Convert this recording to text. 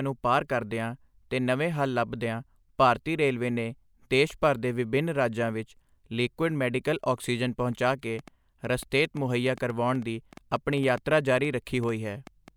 ਨੂੰ ਪਾਰ ਕਰਦਿਆਂ ਤੇ ਨਵੇਂ ਹੱਲ ਲੱਭਦਿਆਂ ਭਾਰਤੀ ਰੇਲਵੇ ਨੇ ਦੇਸ਼ ਭਰ ਦੇ ਵਿਭਿੰਨ ਰਾਜਾਂ ਵਿੱਚ ਲਿਕੁਇਡ ਮੈਡੀਕਲ ਆਕਸੀਜਨ ਪਹੁੰਚਾ ਕੇ ਰਸਤੇਤ ਮੁਹੱਈਆ ਕਰਵਾਉਣ ਦੀ ਆਪਣੀ ਯਾਤਰਾ ਜਾਰੀ ਰੱਖੀ ਹੋਈ ਹੈ।